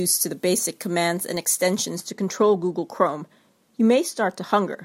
used to the basic commands and extensions to control Google Chrome, you may start to hunger